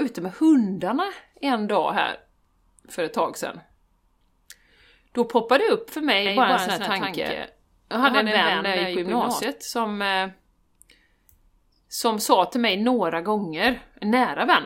ute med hundarna en dag här för ett tag sedan, då poppade det upp för mig bara en sån här tanke jag hade en vän när jag gick på gymnasiet som eh, som sa till mig några gånger, en nära vän